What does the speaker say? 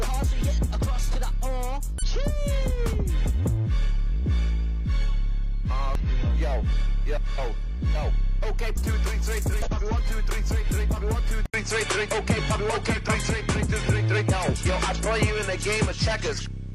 yo, yo, yo. Okay, two, three, three, three. puppy, one, two, three, three, three. Puppy, one, two, three, three, three. Okay, puppy, one, two, three, three, three, two, three, three. Yo, yo, I play you in a game of checkers.